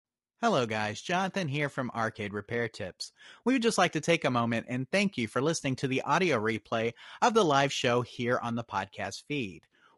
Hello, guys. Jonathan here from Arcade Repair Tips. We would just like to take a moment and thank you for listening to the audio replay of the live show here on the podcast feed.